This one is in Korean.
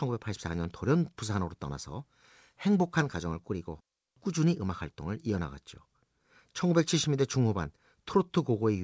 1984년 돌연 부산으로 떠나서 행복한 가정을 꾸리고 꾸준히 음악 활동을 이어나갔죠. 1970년대 중후반 트로트 고고의